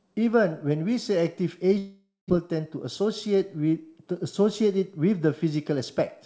even when we say active ageing people tend to associate associate it with the physical aspect